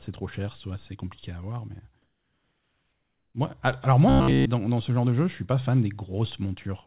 c'est trop cher, soit c'est compliqué à avoir. Mais... Moi, alors, moi, dans, les, dans, dans ce genre de jeu, je suis pas fan des grosses montures. Ouais,